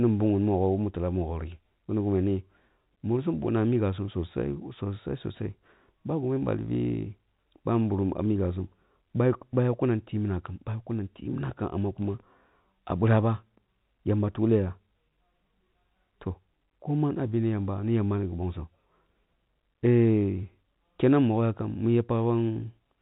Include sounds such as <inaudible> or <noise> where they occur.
ni nbugun migho who mirtela moghori, mini gumu ya neh, munsum buma ah mighyasum sosai sosai sosai. Ba gimin ballibi babirim ah mùghyasum bah yakkunan bah yakkunam timinakam bah yakkumam timinakam ammah kuma yamba tukleh ya koman ah bene yamba, yamba ni gi nbongso. <hesitation> kenam mogho yakkam mi ya pakbam